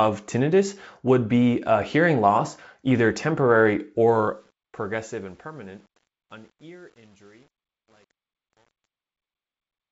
of tinnitus would be a hearing loss, either temporary or progressive and permanent, an ear injury, like blowing out your eardrum